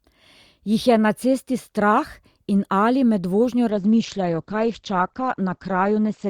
Jih je na cesti strah in ali med vožnjo razmišljajo, kaj jih čaka na kraju